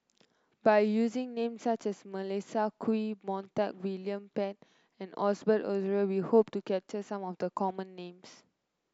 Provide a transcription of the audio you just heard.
by using